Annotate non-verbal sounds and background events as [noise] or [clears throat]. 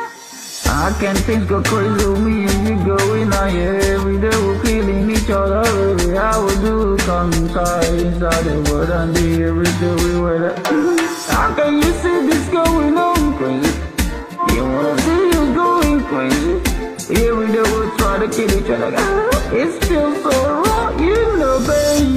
I can not think go crazy with me and you going on? Yeah, every day we're killing each other. Every how we do come inside, inside the world and the every day we were there. [clears throat] How can you see this going on crazy? You wanna see us going crazy? Every day we're trying to kill each other. It feels so wrong, you know, baby.